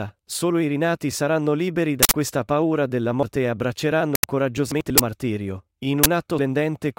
solo i rinati saranno liberi da questa paura della morte e abbracceranno coraggiosamente martirio, in un atto splendente